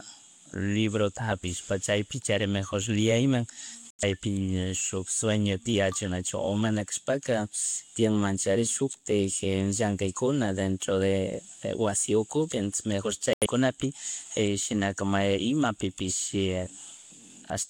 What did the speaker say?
librota hapishpa chaypichari mejor liyayman chaypi ña shuk suñeo tiuyachuk nacho o mana kashpacha tiyanmachari shuktek llankaykuna dentro de wasi ukupi antes mejor chaykunapi shinaka may imapipish